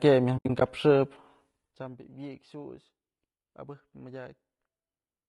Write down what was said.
je'e myaj wi'inkapxëp tyam bi'i wik xux abëjpë mëdyakyë.